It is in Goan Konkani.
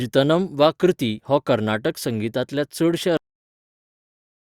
कीर्तनम् वा कृति हो कर्नाटक संगीतांतल्या चडश्या